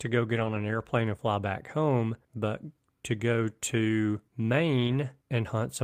to go get on an airplane and fly back home, but to go to Maine and hunt some